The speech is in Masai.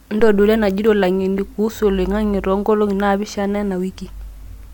ntodolu enajito langeni kuusu oloingange too nkolongi naapishana ena wiki